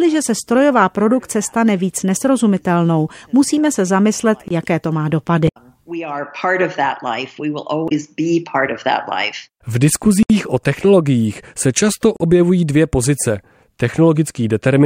se strojová produkce stane víc nesrozumitelnou, musíme se zamyslet, jaké to má dopady. V diskuzích o technologiích se často objevují dvě pozice. Technologický